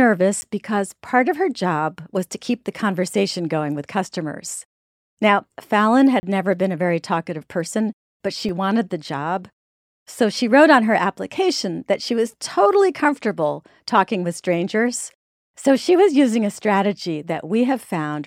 nervous because part of her job was to keep the conversation going with customers. Now, Fallon had never been a very talkative person, but she wanted the job so she wrote on her application that she was totally comfortable talking with strangers. So she was using a strategy that we have found